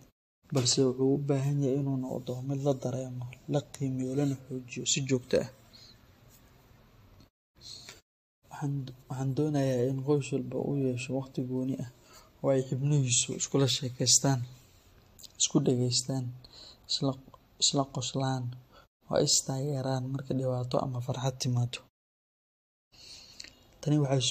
balse wuxuu u baahan yahay in uu noqdo mid la dareemo, la qiimeeyo, lana xoojiyo si joogto ah. Waxaan doonayaa in qoys walba uu yeesho waqti gooni ah oo ay xubnihiisu iskula sheekaystaan, isku dhageystaan, isla qoslahaaan oo ay is taageeraan marka dhibaato ama farxad timaado. Tani waxay